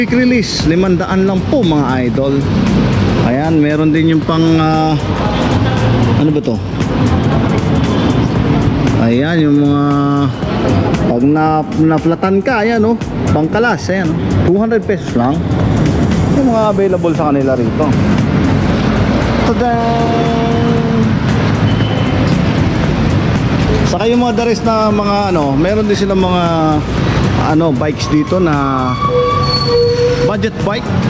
quick release, 500 lang po mga idol. Ayan, meron din yung pang uh, ano ba to? Ayan, yung mga pag na, naplatan ka, ayan oh, pangkalas, ayan. 200 pesos lang. Ano yung mga available sa kanila rito tada saka yung mga dares na mga ano meron din silang mga ano bikes dito na budget bike